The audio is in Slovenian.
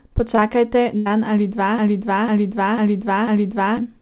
Počakajte dan ali dva